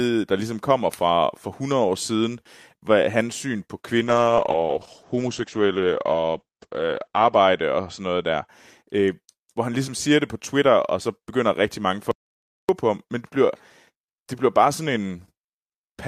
der ligesom kommer fra for 100 år siden, hvad hans syn på kvinder og homoseksuelle og øh, arbejde og sådan noget der, øh, hvor han ligesom siger det på Twitter, og så begynder rigtig mange folk på ham, men det bliver, det bliver bare sådan en